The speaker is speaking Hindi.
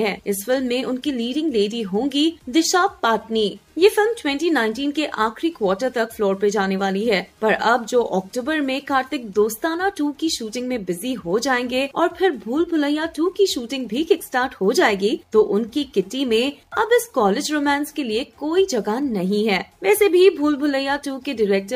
हैं। इस फिल्म में उनकी लीडिंग लेडी होंगी दिशा पाटनी ये फिल्म 2019 के आखिरी क्वार्टर तक फ्लोर पे जाने वाली है पर अब जो अक्टूबर में कार्तिक दोस्ताना 2 की शूटिंग में बिजी हो जाएंगे और फिर भूल भुलैया 2 की शूटिंग भी किक स्टार्ट हो जाएगी तो उनकी किटी में अब इस कॉलेज रोमांस के लिए कोई जगह नहीं है वैसे भी भूल भुलैया टू के डायरेक्टर